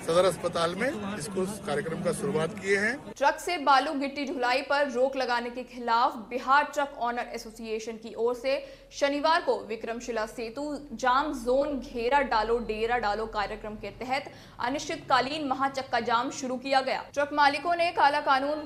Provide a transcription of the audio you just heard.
सदर अस्पताल में इसको कार्यक्रम का शुरुआत किए हैं ट्रक से बालू गिट्टी ढुलाई पर रोक लगाने के खिलाफ बिहार ट्रक ऑनर एसोसिएशन की ओर से शनिवार को विक्रमशिला सेतु जाम जोन घेरा डालो डेरा डालो कार्यक्रम के तहत अनिश्चितकालीन महाचक्का जाम शुरू किया गया ट्रक मालिकों ने काला कानून